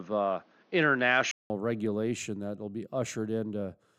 uh, international regulation that will be ushered in to